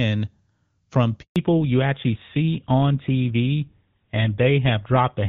from people you actually see on TV, and they have dropped the